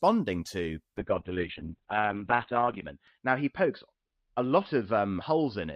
responding to the God delusion, um, that argument. Now, he pokes a lot of um, holes in